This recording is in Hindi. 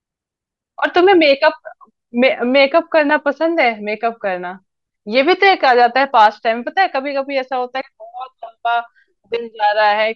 और तुम्हें मेकअप मे, मेकअप करना पसंद है मेकअप करना ये भी तो एक आ जाता है पास टाइम पता है कभी कभी ऐसा होता है कि बहुत लंबा दिन जा रहा है